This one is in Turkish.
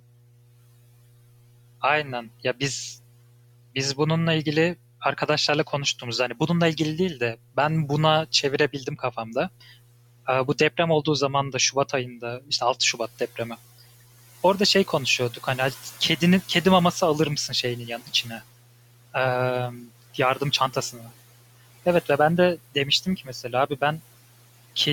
Aynen. Ya biz Biz bununla ilgili arkadaşlarla konuştuğumuz hani bununla ilgili değil de ben buna çevirebildim kafamda. Ee, Bu deprem olduğu zaman da Şubat ayında işte 6 Şubat depremi. Orada şey konuşuyorduk hani kedinin kedi maması alır mısın şeyinin yan içine Ee, yardım çantasını. Evet ve ben de demiştim ki mesela abi ben kedi